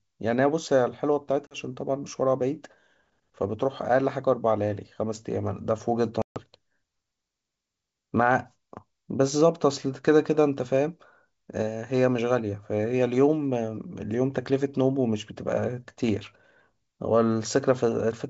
يعني هي بص هي الحلوة بتاعتها عشان طبعا مشوارها بعيد فبتروح أقل حاجة أربع ليالي خمس أيام ده في وجهة مع بالظبط اصل كده كده انت فاهم آه، هي مش غالية فهي اليوم آه، اليوم تكلفة نومه مش بتبقى كتير هو الفكرة في الفكرة